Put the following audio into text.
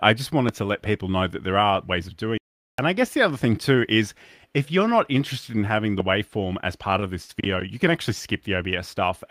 I just wanted to let people know that there are ways of doing And I guess the other thing too is if you're not interested in having the waveform as part of this video, you can actually skip the OBS stuff